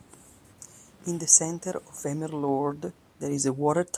In the center of Emmeloord there is a watertower